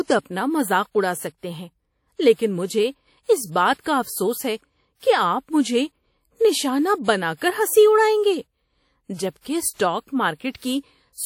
اپنا مذاق اڑا سکتے ہیں لیکن مجھے اس بات کا افسوس ہے کہ آپ مجھے نشانہ بنا کر ہنسی اڑائیں گے جبکہ اسٹاک مارکیٹ کی